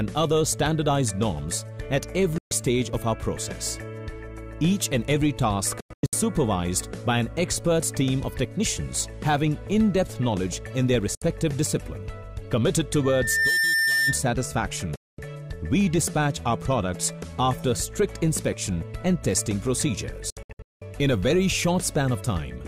and other standardized norms at every stage of our process. Each and every task is supervised by an expert team of technicians having in-depth knowledge in their respective discipline. Committed towards total client satisfaction, we dispatch our products after strict inspection and testing procedures. In a very short span of time,